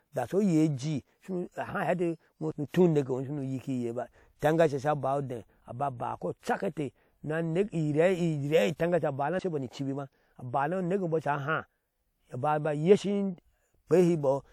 inda sho oyee ejii shunu haa hɛɛ efi iyo je utu uneke eiŋo shu bema ba shu nyikihe iyee ba itenghashe sha ba ude aba bakocak inte ni aneke irei irei itengashe ba ba ashebɔ ni icibi ba, aba ni aneke eimbo sha shoo ahaa, aba ba ayeshin akpehe imbø